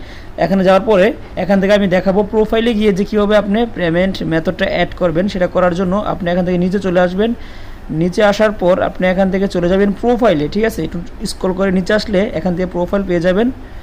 এখানে যাওয়ার পরে এখান থেকে আমি দেখাবো প্রোফাইলে গিয়ে যে কীভাবে আপনি পেমেন্ট মেথডটা অ্যাড করবেন সেটা করার জন্য আপনি এখান থেকে নিচে চলে আসবেন নিচে আসার পর আপনি এখান থেকে চলে যাবেন প্রোফাইলে ঠিক আছে একটু স্ক্রল করে নিচে আসলে এখান থেকে প্রোফাইল পেয়ে যাবেন